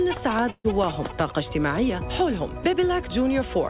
السعادة جواهم طاقة اجتماعية حولهم بيبي لاك جونيور 4